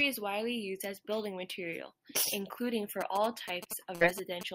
is widely used as building material, including for all types of residential